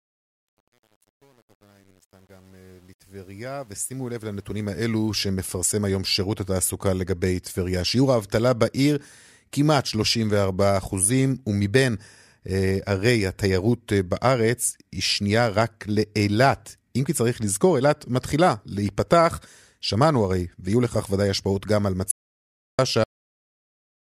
וכשמדברים על הצפון, הכוונה היא מן הסתם גם אה, לטבריה, ושימו לב לנתונים האלו שמפרסם היום שירות התעסוקה לגבי טבריה. שיעור האבטלה בעיר כמעט 34 אחוזים, ומבין אה, ערי התיירות אה, בארץ, היא שנייה רק לאילת. אם כי צריך לזכור, אילת מתחילה להיפתח, שמענו הרי, ויהיו לכך ודאי השפעות גם על מצב שם.